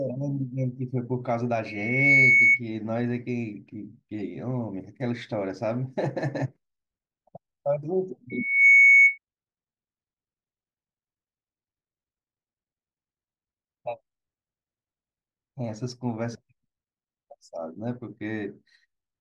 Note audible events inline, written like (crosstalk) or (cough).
chorando, dizendo que foi por causa da gente, que nós é que, que, que homem, aquela história, sabe? (laughs) Mas não Tem essas conversas passadas, né? Porque